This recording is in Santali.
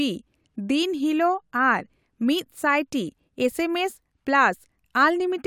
ᱵᱤ ᱫᱤᱱ ᱦᱤᱞᱚᱜ ᱟᱨ ᱢᱤᱫᱥᱟᱭ ᱴᱤ ᱮ S M S plus unlimited